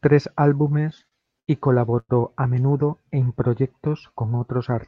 tres álbumes, y colaboró a menudo en proyectos con otros